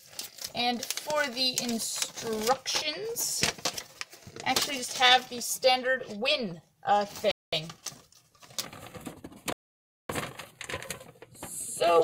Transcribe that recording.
And for the instructions, I actually just have the standard win uh, thing. So,